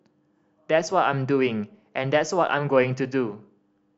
that's what I'm doing and that's what I'm going to do